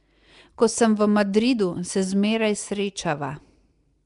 Ko sem v Madridu, se zmeraj srečava.